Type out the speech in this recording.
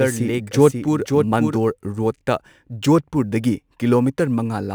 ꯂꯦꯛ ꯑꯁꯤ ꯖꯣꯙꯄꯨꯔ ꯃꯟꯗꯣꯔ ꯔꯣꯗꯇ ꯖꯣꯙꯄꯨꯔꯗꯒꯤ ꯀꯤꯂꯣꯃꯤꯇꯔ ꯃꯉꯥ